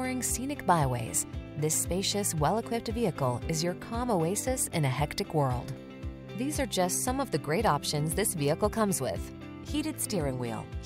scenic byways, this spacious, well-equipped vehicle is your calm oasis in a hectic world. These are just some of the great options this vehicle comes with. Heated steering wheel,